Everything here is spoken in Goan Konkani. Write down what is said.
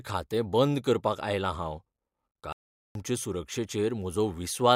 खातें बंद करपाक आयलां हांव, कारण तुमचे सुरक्षेचेर म्हजो विस्वास